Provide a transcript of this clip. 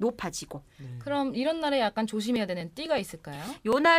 높아지고. 네. 그럼 이런 날에 약간 조심해야 되는 띠가 있을까요? 요